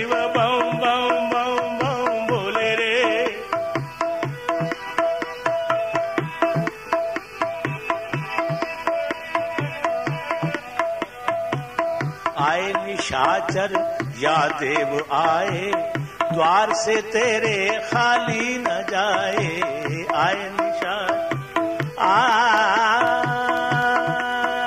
बम बम बम बम बोले रे आए निशाचर या देव आए द्वार से तेरे खाली न जाए आए निशा आ